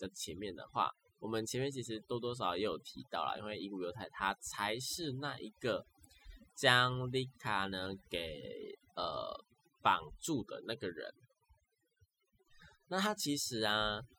较前面的话，我们前面其实多多少也有提到了，因为伊古犹太他才是那一个将 Lika 呢给呃绑住的那个人，那他其实啊。